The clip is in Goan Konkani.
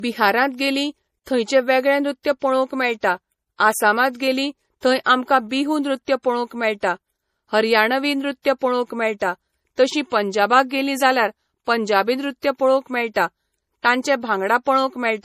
बिहारांत गेलीं, थंयचें वेगळें नृत्य पळोवंक मेळटा, आसामांत गेलीं थंय आमकां बिहू नृत्य पळोवंक मेळटा, हरयाणवी नृत्य पळोवंक मेळटा, तशीं पंजाबाक गेलीं जाल्यार पंजाबी नृत्य पळोवंक मेळटा, तांचे भांगडा पळोवंक मेळटा.